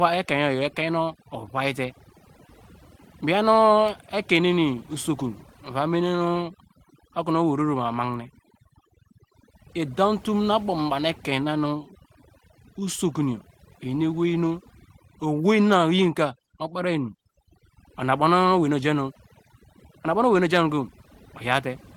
ovai ekein yor oyor ekein nu otaiyite. Miyau nu ekein neni usokun miva me ne okonu owei vro mo va mahine edam utom na abom ekein na nu usokun yor, eyin ewei nu, owei na oyin ka mu kperi oyi inum, ona ubono owei na oja nu, ona ubono owei na oja kom, oyor te